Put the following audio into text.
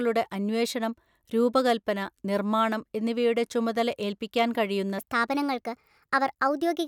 അന്വേഷണം, രൂപകൽപ്പന, നിർമ്മാണം എന്നിവയുടെ ചുമതല ഏൽപ്പിക്കാൻ കഴിയുന്ന സ്ഥാപനങ്ങൾക്ക് അവർ ഔദ്യോഗിക